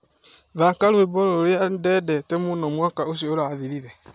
thaaka rwĩmbo rũrĩa ndendete mũno mwaka ũcio ũrathirire